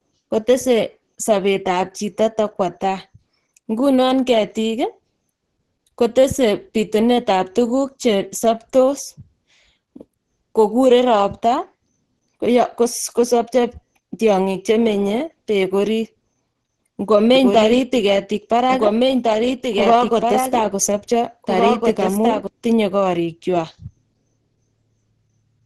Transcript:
kotese sobetab chito takwo tai. Ngunon ketiik ko tese bitunetab tuguk chesaptos. Kogure ropta kosopcho tiongik che menye beek orit. Ngomeny taritik ketiik barak, ko kokotesta kosopcho taritik amun tinye korikywak.